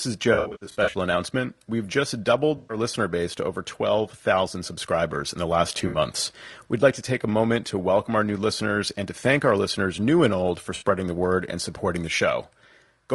is Joe with a special announcement. We've just doubled listener base to over 12,000 subscribers in the last two months. We'd like to take a moment to welcome our new listeners and to thank our listeners, new and old, for spreading the word and supporting the show.